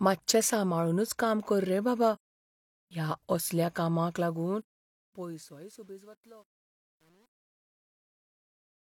मात्शें सांबाळुनूच काम कर रे बाबा. ह्या असल्या कामाक लागून पयसोय सुबेज वतलो आनी वेळय वतलो काय